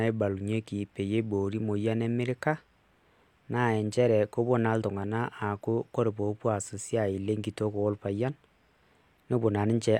naibalunyeki peyie iboori moyian emirika, naa injere kopuo naa iltung'anak aku kore popuo aas esiai lenkitok orpayian, nopuo na ninche